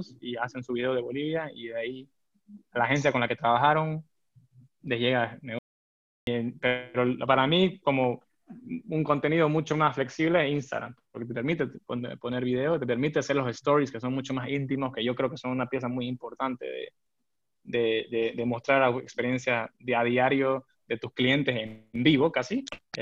y hacen su video de Bolivia y de ahí la agencia con la que trabajaron les llega el negocio. Y pero para mí, como un contenido mucho más flexible, Instagram, porque te permite poner video, te permite hacer los stories que son mucho más íntimos, que yo creo que son una pieza muy importante de, de, mostrar la experiencia de a diario de tus clientes en vivo casi,